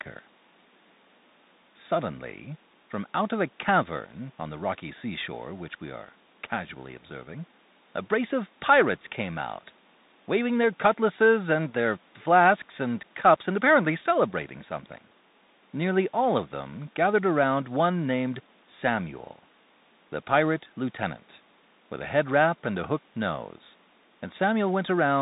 anchor. Suddenly, from out of a cavern on the rocky seashore, which we are casually observing, a brace of pirates came out, waving their cutlasses and their flasks and cups and apparently celebrating something. Nearly all of them gathered around one named Samuel, the pirate lieutenant, with a head wrap and a hooked nose, and Samuel went around